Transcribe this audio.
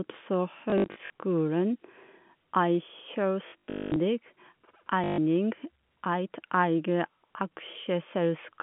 altså høgskulen ei sjølvstendig eining, eit eige aksjeselskap